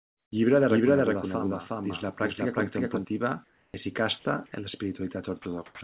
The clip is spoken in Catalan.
Llibre de reconeguda fama dins la pràctica contemplativa hesicasta en l'espiritualitat ortodoxa.